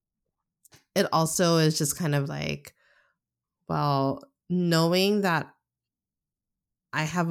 it also is just kind of like, well, knowing that I have